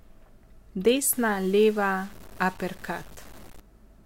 Desna, leva, aperkat.